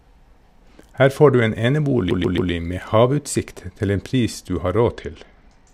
Her får du enebolig med havutsikt til en pris du har råd til.